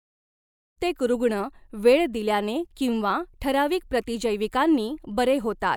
कारण बहुतेक रुग्ण वेळ दिल्याने किंवा ठराविक प्रतिजैविकांनी बरे होतात.